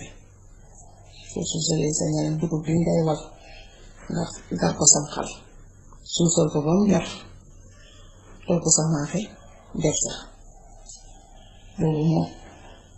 Foo suusalee sa ñalaŋ dugub bii ngay wal, nga gar ko sànqal, suusal ko bam ñor, toggu sa maafe, def sa. Boobu moom